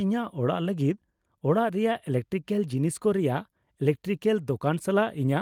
ᱤᱧᱟᱹᱜ ᱚᱲᱟᱜ ᱞᱟᱹᱜᱤᱫ ᱚᱲᱟᱜ ᱨᱮᱭᱟᱜ ᱤᱞᱮᱠᱴᱤᱠᱮᱹᱞ ᱡᱤᱱᱤᱥ ᱠᱚ ᱨᱮᱭᱟᱜ ᱤᱞᱮᱠᱴᱨᱤᱠᱮᱹᱞ ᱫᱳᱠᱟᱱ ᱥᱟᱞᱟᱜ ᱤᱧᱟᱹᱜ